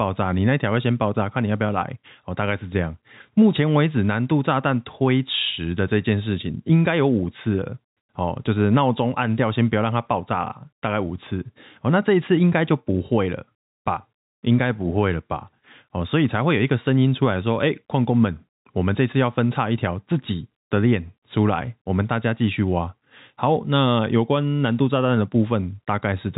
爆炸，你那一条要先爆炸，看你要不要来。哦，大概是这样。目前为止，难度炸弹推迟的这件事情应该有五次了。哦，就是闹钟按掉，先不要让它爆炸，大概五次。哦，那这一次应该就不会了。应该不会了吧？哦，所以才会有一个声音出来，说：“哎，矿工们，我们这次要分叉一条自己的链出来，我们大家继续挖。”好，那有关难度炸弹的部分大概是这